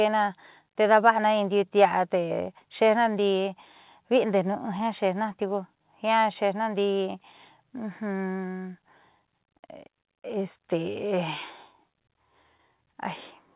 te daava'ana in ndiuutia'a te xe'ejna ndii vi'inde nu'u jiaa xe'ejna tiuku jiaa xe'ejna tiuku.